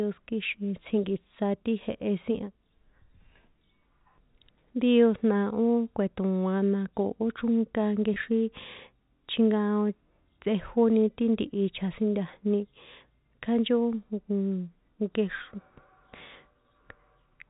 kixin tsjinki̱tsa ti jehe sin a, díos na ó kue̱ṭoa̱n na ko ó chrónka nkexrín tjinkaon tsꞌejóni ti ntihi chjasintajni kjánchó nkexro